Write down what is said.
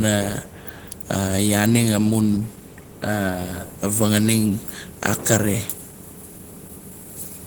pana yaaning amun a vanganing a kari.